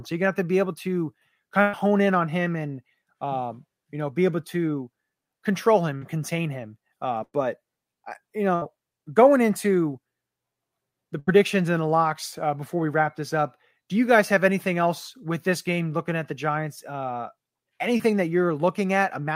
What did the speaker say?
So you're gonna have to be able to kind of hone in on him and um, you know be able to control him and contain him. Uh, but uh, you know, going into the predictions and the locks uh, before we wrap this up, do you guys have anything else with this game? Looking at the Giants, uh, anything that you're looking at, a